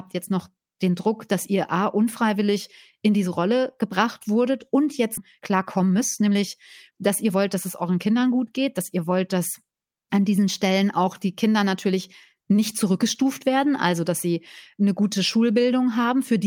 habt jetzt noch den Druck, dass ihr A, unfreiwillig in diese Rolle gebracht wurdet und jetzt klarkommen müsst, nämlich, dass ihr wollt, dass es euren Kindern gut geht, dass ihr wollt, dass an diesen Stellen auch die Kinder natürlich nicht zurückgestuft werden, also dass sie eine gute Schulbildung haben, für die